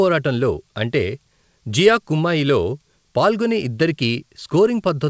పోరాటంలో అంటే జియా కుమ్మయిలో, పాల్గొనే ఇద్దరికీ స్కోరింగ్